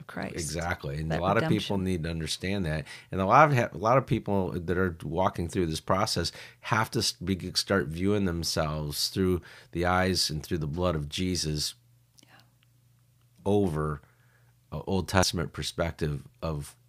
of Christ. Exactly, and a lot redemption. of people need to understand that, and a lot of a lot of people that are walking through this process have to start viewing themselves through the eyes and through the blood of Jesus. Yeah. Over. Old Testament perspective of